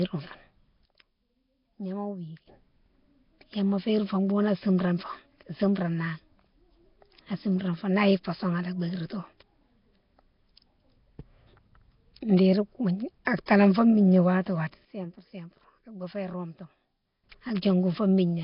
fone, agnama wiguine, gnama férine fone boune asimrane fo, simrana ni, asimrane fone, la yike son ala barkito. Dérine kougne, atalan fo migna wato wati sempre sempre, boufo romtouma a diongoufo migna,